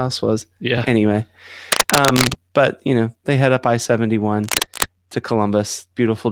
house was. Yeah. Anyway, um, but, you know, they head up I 71 to Columbus. Beautiful